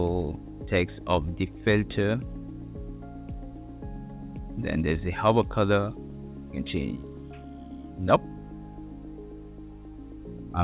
text of the filter then there's the hover color. You can change. Nope. I'm